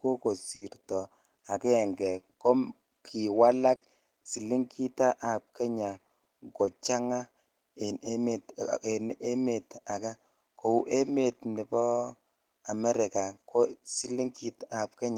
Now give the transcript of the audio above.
chekokosirto akenge kokiwalak silingitab kenya kokiwalak kochang'aa en emet ake kou emet nebo America ko silingitab kenya